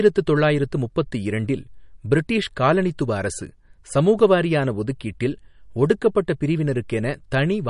ஆயிரத்து தொள்ளாயிரத்து முப்பத்து இரண்டில் பிரிட்டிஷ் காலனித்துவ அரசு சமூக வாரியான ஒதுக்கீட்டில் "ஒடுக்கப்பட்ட பிரிவினருக்கெனத் தனி